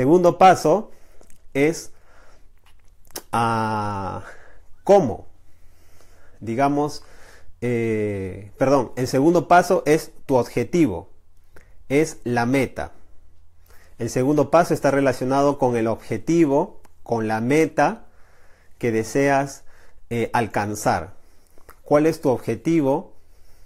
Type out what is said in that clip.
Segundo paso es a ah, cómo. Digamos, eh, perdón, el segundo paso es tu objetivo, es la meta. El segundo paso está relacionado con el objetivo, con la meta que deseas eh, alcanzar. ¿Cuál es tu objetivo?